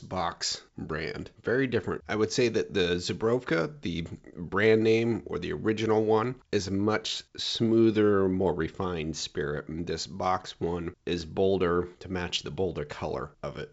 Bak's brand. Very different. I would say that the Zubrovka, the brand name or the original one, is a much smoother, more refined spirit. This Bak's one is bolder to match the bolder color of it.